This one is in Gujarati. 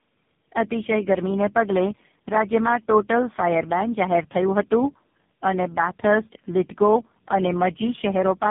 અતિશય ગરમીને પગલે રાજ્યમાં ટોટલ ફાયર બેન જાહેર થયું હતું અને બાથર્સ્ટ લિથગો અને મજી શહેરો